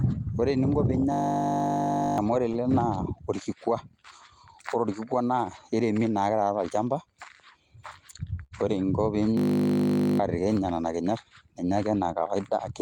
Ore eninko pinya amu ore naa orkikua. Ore orkikua naa, kiremi naake taata tolchamba, ore nko pinya atikinyu nena kinyat, ninya ake enaa kawaida, akiny,